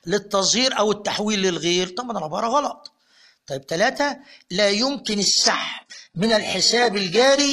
للتظهير أو التحويل للغير طب أنا عبارة غلط طيب ثلاثة لا يمكن السحب من الحساب الجاري